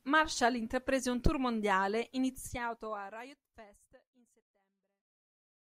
Marshall intraprese un tour mondiale iniziato a Riot Fest in settembre.